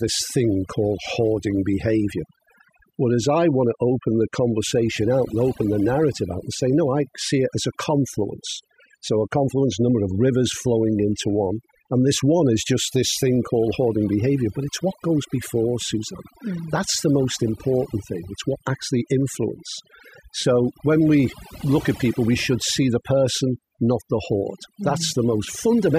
this thing called hoarding behavior. Whereas I want to open the conversation out and open the narrative out and say, no, I see it as a confluence. So a confluence number of rivers flowing into one. And this one is just this thing called hoarding behavior, but it's what goes before, Susanna. Mm. That's the most important thing. It's what actually influence. So when we look at people, we should see the person, not the hoard. Mm. That's mm. the most, fundamentally,